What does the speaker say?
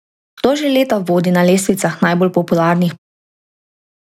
Kdo že leta vodi na lestvicah najbolj popularnih politikov?